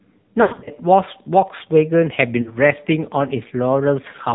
not that Volkswagen has been resting on its laurels